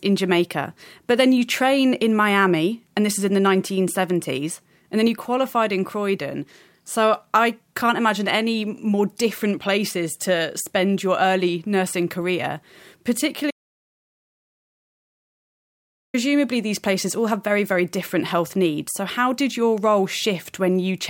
in Jamaica, but then you train in Miami, and this is in the 1970s, and then you qualified in Croydon. So I can't imagine any more different places to spend your early nursing career, particularly presumably these places all have very, very different health needs. So, how did your role shift when you